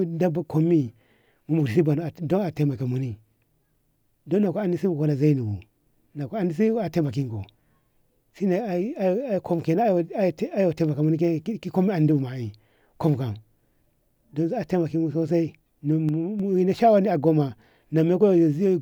dabba kumyi mu meshi bono dan ataimakemu dan na ka andi subu kola zaila zaibu na ko anɗi subu a taimaken ko shine ey kum ey kenan a taimakemu sosai mu ina shawani a gomma na meko zi